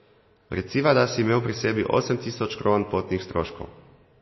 Reciva, da si imel pri sebi osem tisoč kron potnih stroškov.